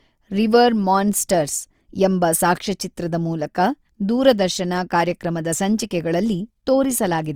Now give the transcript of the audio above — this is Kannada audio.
ರಿವರ್ ಮಾನ್ಸ್ಟರ್ಸ್ ಎಂಬ ಸಾಕ್ಷ್ಯಚಿತ್ರದ ಮೂಲಕ ದೂರದರ್ಶನ ಕಾರ್ಯಕ್ರಮದ ಸಂಚಿಕೆಗಳಲ್ಲಿ ತೋರಿಸಲಾಗಿದೆ.